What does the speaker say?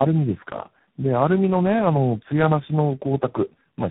アルミですからでアルミのねあの艶なしの光沢、まあ、